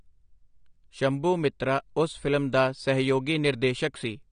ਸ਼ੰਭੂ ਮਿਤ੍ਰਾ ਉਸ ਫਿਲਮ ਦਾ ਸਹਿਯੋਗੀ ਨਿਰਦੇਸ਼ਕ ਸੀ.